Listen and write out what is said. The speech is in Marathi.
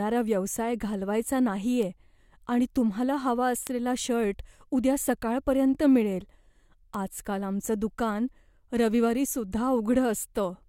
होणारा व्यवसाय घालवायचा नाहीये आणि तुम्हाला हवा असलेला शर्ट उद्या सकाळपर्यंत मिळेल. आजकाल आमचं दुकान रविवारीसुद्धा उघडं असतं.